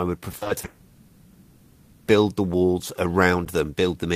I would prefer to build the walls around them, build them